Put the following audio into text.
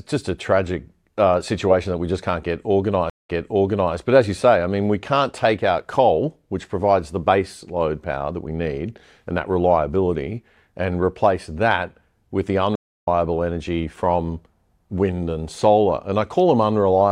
just a tragic uh, situation that we just can't get organised. But as you say, I mean, we can't take out coal, which provides the base load power that we need and that reliability, and replace that with the unreliable energy from wind and solar. And I call them unreliables